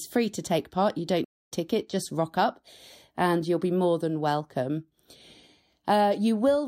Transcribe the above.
free to take part. You don't ticket, just rock up and you'll be more than welcome. Uh, you will